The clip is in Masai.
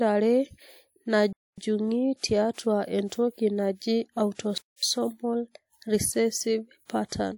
pokirare najungi tiatua entoki naaji autosomal recessive pattern.